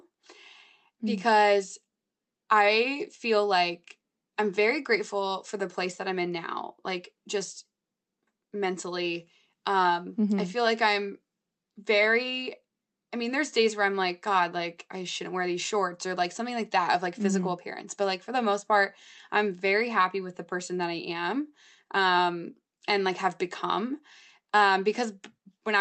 mm. because I feel like I'm very grateful for the place that I'm in now, like just mentally. Um, mm-hmm. I feel like I'm very I mean, there's days where I'm like, God, like I shouldn't wear these shorts or like something like that of like mm-hmm. physical mm-hmm. appearance. But like for the most part, I'm very happy with the person that I am um, and like have become. Um, because when I